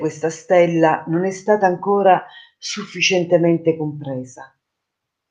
questa stella non è stata ancora sufficientemente compresa.